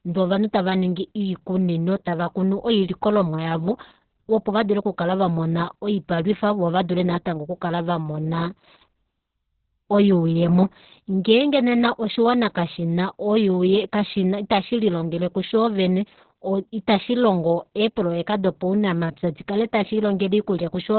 ndee ovanhu tavaningi oikunino tavakunhu oilikolomwa yavo opo vadule oku kala vamona oipalwifa voo vadule natango oku kala vamona oyuuyemo. Ngeenge nena oshiwana kashina oyuuyemo ita shililongele kushoovene ita shilongo eeprojeka dopaunamapya shikale tashiilongele oikulya kushoovene